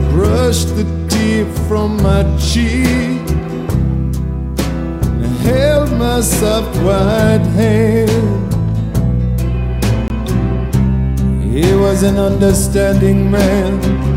brushed the tear from my cheek, and held my soft white hand. He was an understanding man,